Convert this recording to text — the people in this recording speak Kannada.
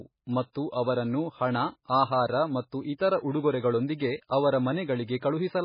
ಮತ್ತು ಅವರನ್ನು ಹಣ, ಆಹಾರ ಮತ್ತು ಇತರ ಉಡುಗೊರೆಗಳೊಂದಿಗೆ ಅವರ ಮನೆಗಳಿಗೆ ಕಳುಹಿಸಲಾಯಿತು.